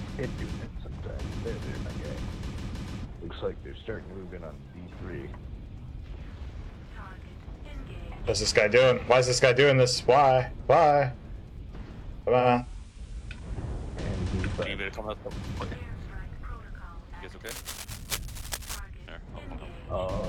doing it sometimes. There, there, my guy. Looks like they're starting to move in on D3. What's this guy doing? Why is this guy doing this? Why? Why? Come on. Do you need me to come out? Okay. You okay? There, oh,